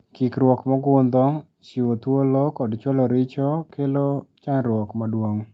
Kikruok mogundho chiwo thuolo kod chwalo richo kelo chandruok maduong.